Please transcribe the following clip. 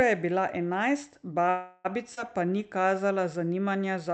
je bila enajst, babica pa ni kazala zanimanja za